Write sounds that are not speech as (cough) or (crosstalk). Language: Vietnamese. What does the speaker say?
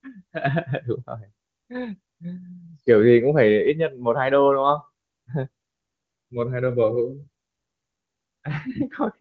(laughs) Đúng rồi. kiểu gì cũng phải ít nhất một hai đô đúng không một hai đô bổ hữu (laughs) có